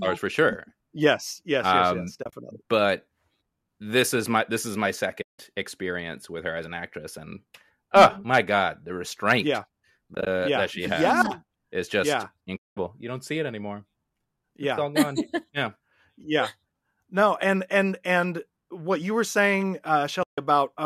flowers for sure yes yes yes, um, yes definitely but this is my this is my second experience with her as an actress and oh mm-hmm. my god the restraint yeah. the yeah. that she has yeah. is just yeah. incredible you don't see it anymore yeah yeah yeah no and and and what you were saying uh shelly about uh,